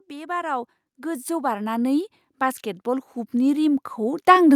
बे बाराव गोजौ बारनानै बास्केटबल हुपनि रिमखौ दांदोंमोन।